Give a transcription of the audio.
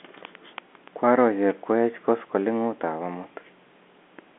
Kwaro Chepkoech koskoling'ut ap amut